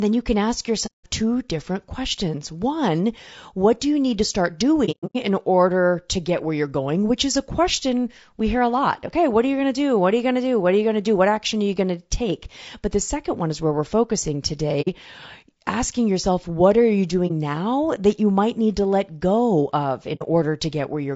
then you can ask yourself two different questions. One, what do you need to start doing in order to get where you're going? Which is a question we hear a lot. Okay, what are you going to do? What are you going to do? What are you going to do? What action are you going to take? But the second one is where we're focusing today. Asking yourself, what are you doing now that you might need to let go of in order to get where you're